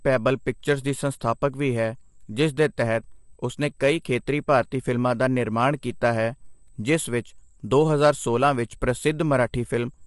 pebble pictures ਦੀ ਸੰਸਥਾਪਕ ਵੀ ਹੈ, ਜਿਸ ਦੇ ਤਹਿਤ ਉਸਨੇ ਕਈ ਖੇਤਰੀ ਭਾਰਤੀ ਫ਼ਿਲਮਾਂ ਦਾ ਨਿਰਮਾਣ ਕੀਤਾ ਹੈ, ਜਿਸ ਵਿੱਚ ਦੋ ਹਜ਼ਾਰ ਸੋਲਾਂ ਵਿੱਚ ਪ੍ਰਸਿੱਧ ਮਰਾਠੀ ਫ਼ਿਲਮ